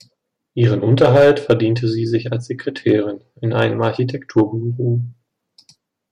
Ihren Unterhalt verdiente sie sich als Sekretärin in einem Architekturbüro.